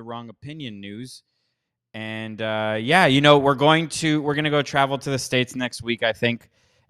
wrong opinion news and uh, yeah you know we're going to we're going to go travel to the states next week i think